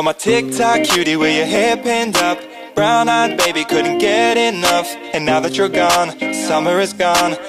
my TikTok cutie with your hair pinned up Brown-eyed baby couldn't get enough And now that you're gone, summer is gone